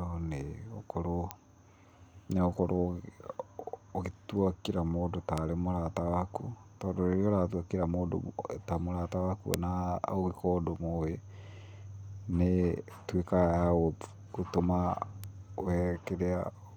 nĩ gũkorwo, nĩ ũkorwo ũgĩtua kila mũndũ tarĩ mũrata waku, tondũ rĩrĩa ũratua kila mũndũ ta mũrata waku ona ũngĩkorwo ndũmũĩ, nĩ ĩtuĩkaga ya gũtũma ũ kĩrĩa